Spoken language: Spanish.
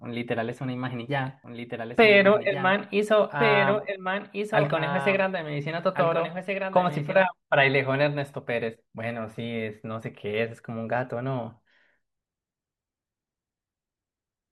un literal es una imagen y ya. Pero el man hizo a, al conejo ese grande de Medicina Totoro como si fuera frailejón Ernesto Pérez. Bueno, sí, es, no sé qué es, es como un gato, ¿no?